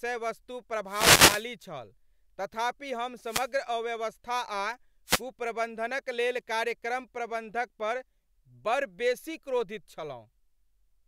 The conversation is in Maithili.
विषयवस्तु प्रभावशाली छल तथापि हम समग्र अव्यवस्था आ कुप्रबन्धनक लेल कार्यक्रम प्रबन्धक पर बड़ बेसी क्रोधित छलहुँ।